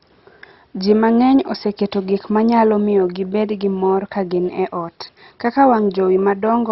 Ji mang’eny oseketo gik ma nyalo miyo gibed gi mor ka gin e ot, kaka wang' jowi madongo